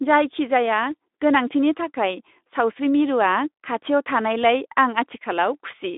जायखिजाया गोनांथिनि थाखाय सावस्रि मिरुआ खाथियाव थानायलाय आं आथिखालाव खुसि।